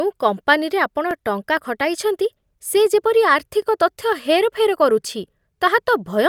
କମ୍ପାନୀରେ ଆପଣ ଟଙ୍କା ଖଟାଇଛନ୍ତି, ସେ ଯେପରି ଆର୍ଥିକ ତଥ୍ୟ ହେରଫେର କରୁଛି, ତାହା ତ